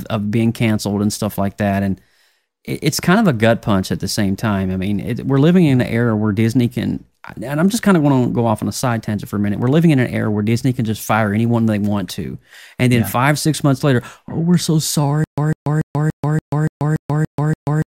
of being canceled and stuff like that, and it, it's kind of a gut punch at the same time. I mean, it, we're living in an era where Disney can, and I'm just kind of going to go off on a side tangent for a minute. We're living in an era where Disney can just fire anyone they want to, and then yeah. five six months later, oh, we're so sorry,